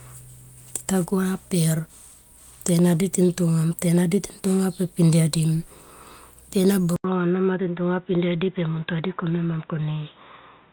tita gua per tena di tintonga tenaditonga per pindia dim. Tena burong anama tin tong pidia di per mungtua dim mungkomia ma mungkone